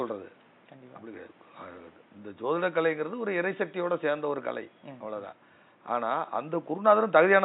சொல்கிறது அப்படி கிடையாது இந்த ஜோதிடக்கலைங்கிறது ஒரு இறைசக்தியோட சேர்ந்த ஒரு கலை அவ்வளோதான் ஆனால் அந்த குருநாதரும் தகுதியானவராக